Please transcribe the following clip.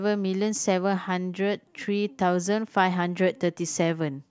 million seven hundred three thousand five hundred thirty seven